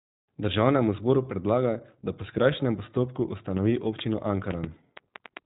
Državnemu zboru predlaga, da po skrajšanem postopku ustanovi občino Ankaran.